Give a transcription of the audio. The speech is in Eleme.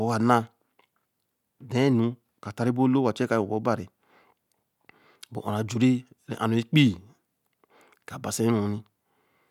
wa n̄na tann nu ka tare bo lo, wa chu e ka yo wen bo obari, bo hor ra ajure re a re epeii ka ba se ru n̄ni,